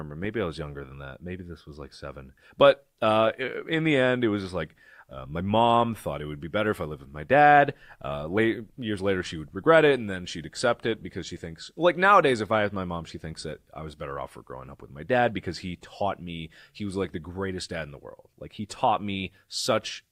Maybe I was younger than that. Maybe this was like seven. But uh, in the end, it was just like uh, my mom thought it would be better if I lived with my dad. Uh, late, years later, she would regret it, and then she'd accept it because she thinks, like nowadays, if I ask my mom, she thinks that I was better off for growing up with my dad because he taught me he was like the greatest dad in the world. Like he taught me such